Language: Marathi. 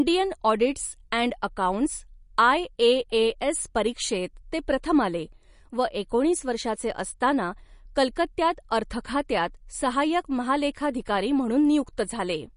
Indian audits and accounts IAAS परीक्षेत ते प्रथम आले व एकोणीस वर्षाचे असतांना कलकत्यात अर्थखात्यात सहाय्यक महालेखाधिकारी म्हणून नियुक्त झाले.